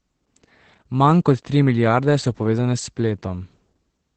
Manj kot tri milijarde so povezane s spletom.